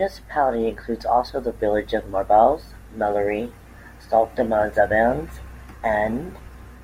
municipality includes also the villages of Marbais, Mellery, Sart-Dames-Avelines and